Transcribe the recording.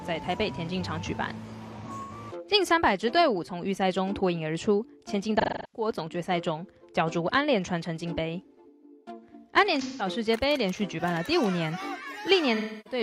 在台北田径场举办。近三百支队伍从预赛中脱颖而出，前进总决赛中角逐安联传承金杯。安联世界杯连续举办了第五年，历年